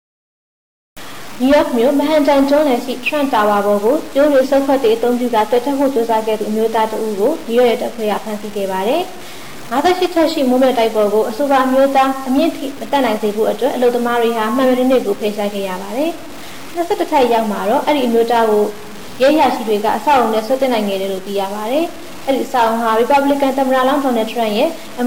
နယူးယောက်မြို့မဟန်တန်ကျွန်းလယ်ရှိ Trump Tower ပေါ်ကိုကျိုးတွေဆုတ်ခွက်တွေအသုံးပြုကတွေ့ထက်ဖို့ကြိုးစားခဲ့သူအမျိုးသားတဦးကိုနယူးယောက်ရဲတပ်ဖွဲ့ကဖမ်းဆီးခဲ့ပါတယ်။58ထက်ရှိမိုးမဲ့တိုက်ပေါ်ကိုအဆိုပါအမျိုးသားအမြင့်ထိမတက်နိုင်စေဖို့အတွက်အလုံသမားတွေဟာမှန်မှန်တင်းတွေကိုဖေရှားခဲ့ရပါတယ်။21ထက်ရောက်မှာတော့အဲ့ဒီအမျိုးသားကိုရဲရရှိတွေကအဆောက်အုံနဲ့ဆွတ်တင်နိုင်ခဲ့တယ်လို့သိရပါတယ်။အဲ့ဒီဆောင်းဟာ Republican သမ္မတလောင်း Donald Trump ရဲ့